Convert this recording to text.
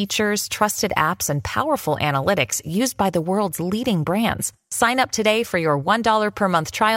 features, trusted apps, and powerful analytics used by the world's leading brands. Sign up today for your $1 per month trial